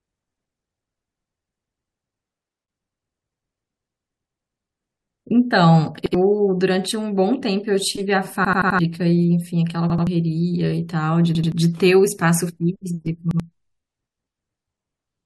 Então, eu durante um bom tempo eu tive a fábrica e, enfim, aquela correria e tal, de, de ter o espaço físico.